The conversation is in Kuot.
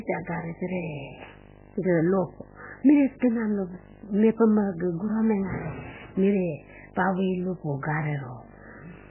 agarit, tare lop, merie, mepama ga gurameng agarit, tare lop, merie, mepama ga gurameng agarit merie pavailup garero.